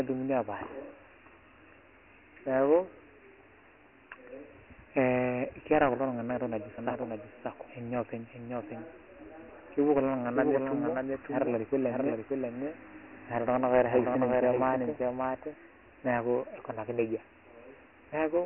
irmalimuni opaasha. Neeku, keeta kulo tung'anak entoki naji SACCO ninye openy. Kepuo kulo tung'anak netumo, eeta larikok lenye, eeta iltung'anak oitasheki sininche maate, neeku aikunaki nejia. Neeku